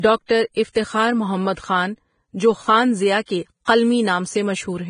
doctor Iftikhar Muhammad Khan جو خان ضیاء کے قلمی نام سے مشہور